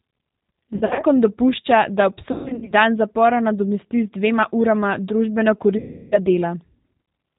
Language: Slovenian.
Zakon dopušča, da obsojeni dan zapora nadomesti z dvema urama družbenokoristnega dela.